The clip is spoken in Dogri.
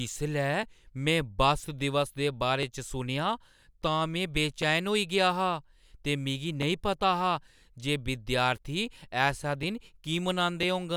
जिसलै में बस्स दिवस दे बारे च सुनेआ तां में बेचैन होई गेआ हा ते मिगी नेईं पता हा जे विद्यार्थी ऐसा दिन की मनांदे